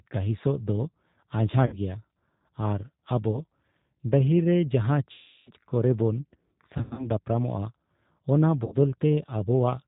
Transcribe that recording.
ᱠᱟᱺᱦᱤᱥᱚᱜ ᱫᱚ ᱟᱡᱷᱟᱴ ᱜᱮᱭᱟ, ᱟᱨ ᱟᱵᱚ ᱰᱟᱹᱦᱤᱨᱮ ᱡᱟᱦᱟᱸ ᱠᱚᱨᱮᱵᱚᱱ ᱥᱟᱢᱟᱝ ᱫᱟᱯᱨᱟᱢᱟᱜᱼᱟ ᱚᱱᱟ ᱵᱟᱵᱚᱫᱛᱮ ᱟᱵᱚᱣᱟᱜ